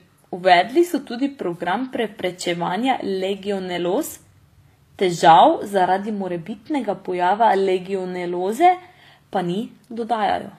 Uvedli so tudi program preprečevanja legioneloz, težav zaradi morebitnega pojava legioneloze pa ni, dodajajo.